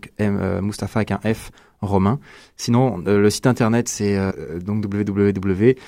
Mustapha avec un F Romain. Sinon, le site internet c'est euh, donc www